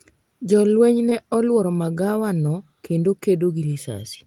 jolweny ne olworo magawano kendo kedo gi lisasi